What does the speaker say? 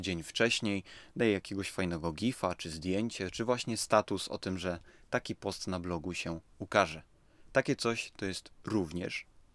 dzień wcześniej, daję jakiegoś fajnego gifa, czy zdjęcie, czy właśnie status o tym, że taki post na blogu się ukaże. Takie coś to jest również